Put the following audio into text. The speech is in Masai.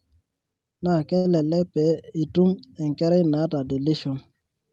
naa kelelek pee itum Enkerai naata deletion.